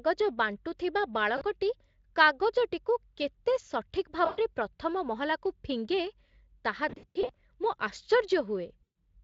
ବାଣ୍ଟୁଥିବା ବାଳକଟି କାଗଜଟିକୁ କେତେ ସଠିକ୍ ଭାବରେ ପ୍ରଥମ ମହଲାକୁ ଫିଙ୍ଗେ, ତାହା ଦେଖି ମୁଁ ଆଶ୍ଚର୍ଯ୍ୟ ହୁଏ।